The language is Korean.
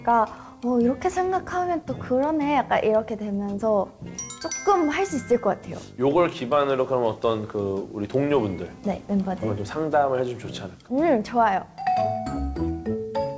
어 이렇게 생각하면 또 그러네 약간 이렇게 되면서 조금 할 수 있을 것 같아요. 요걸 기반으로 그럼 어떤 그 우리 동료분들 네, 멤버들. 좀 상담을 해주면 좋지 않을까? 음, 좋아요.